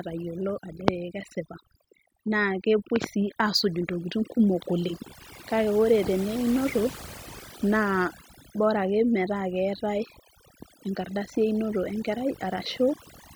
atayiolo ajo ee kesipa naa kepuoi sii asuj intokiting kumok oleng kake ore teneinoto naa bora ake metaa keetae enkardasi einoto enkerai arashu